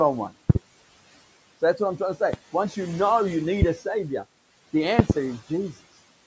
on one. So that's what I'm trying to say. Once you know you need a Savior, the answer is Jesus,